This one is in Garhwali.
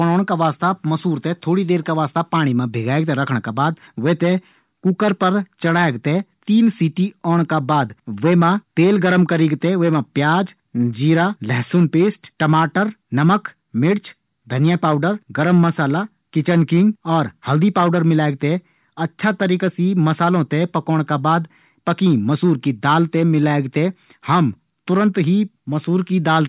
बणोण का वास्ता पैली मसूर की दाल थें थोड़ी देर का वास्ता पाणी मा भिजायु चैन्दु। वीका बाद कुकर मा डालिक तीन सीटी लगोण का बाद वीमा गर्म तेल मा भुंन्यु प्याज़, जीरा, लहसुन पेस्ट, टमाटर, नमक, मिर्च, धनिया पावडर, गरम मसाला, किचन किंग और हल्दी पाउडर मिलेक थें पकी मसूर की दाल मा मिलेक थें हम तुरंत ही मसूर की दाल